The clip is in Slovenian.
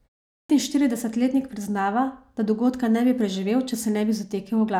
Petinštiridesetletnik priznava, da dogodka ne bi preživel, če se ne bi zatekel v